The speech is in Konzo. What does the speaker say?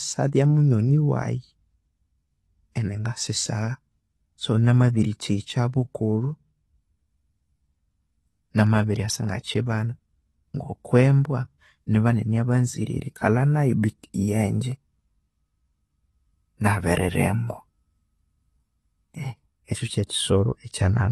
sabya munywani wghee iningasisagha, so namabirikihikya bukulhu namabiryasa ingakibana ngoko embwa ni banene abanzire erikalha nayu beithu yangye nabirilhemwa eeeeh ekyo kyekisoro